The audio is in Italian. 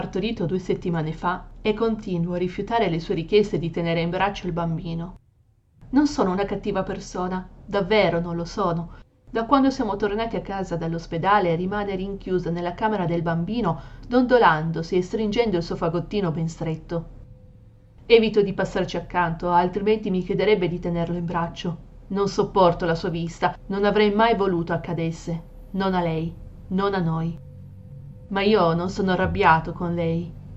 partorito due settimane fa e continuo a rifiutare le sue richieste di tenere in braccio il bambino non sono una cattiva persona davvero non lo sono da quando siamo tornati a casa dall'ospedale rimane rinchiusa nella camera del bambino dondolandosi e stringendo il suo fagottino ben stretto evito di passarci accanto altrimenti mi chiederebbe di tenerlo in braccio non sopporto la sua vista non avrei mai voluto accadesse non a lei, non a noi. Ma io non sono arrabbiato con lei.